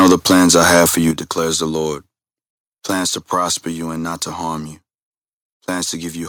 the plans I have for you, declares the Lord plans to prosper you and not to harm you, plans to give you